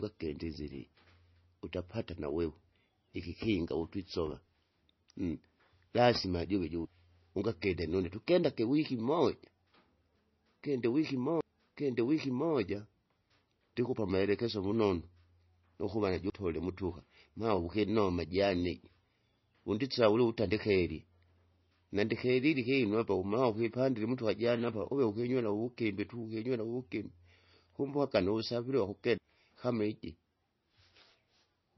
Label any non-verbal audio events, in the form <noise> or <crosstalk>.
ungakinde inzira iji <noise> utapate nawewe <noise> ikikinga votwisova. <hesitation> Lasima juve juwutola, ungakinde nunu tukendake wiki moja, <noise> tukende wiki moja, ndikupa amaelekeso vunonu, ukuva najuwe ukatole mutuka ma uvukinoa amajani, wundisaula uwuta andikeri, nandikelili ikinu apo ma ukipandile umutwa jana uve ukinywela uvugimbi tu ukinywera uvugimbi, kumwaakano uvusavila uvusavile wakukenda kama iji.